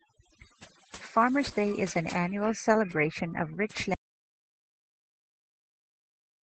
Farmer's Day is an annual celebration of Richlands's